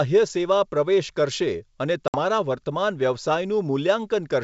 બાહ્ય સેવા પ્રવેશ કરશે અને તમારા વર્તમાન વ્યવસાયનું મૂલ્યાંકન